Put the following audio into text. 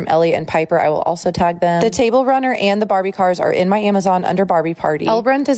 Ellie and Piper. I will also tag them. The table runner and the Barbie cars are in my Amazon under Barbie party. L. Brent